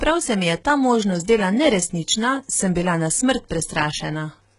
se mi je ta možnost zdela neresnična, sem bila na smrt prestrašena.